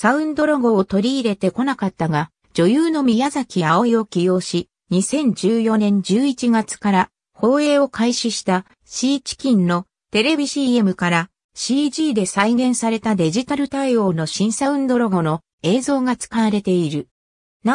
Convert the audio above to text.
サウンドロゴを取り入れてこなかったが、女優の宮崎葵を起用し、2014年11月から放映を開始した C チキンのテレビ CM から CG で再現されたデジタル対応の新サウンドロゴの映像が使われている。な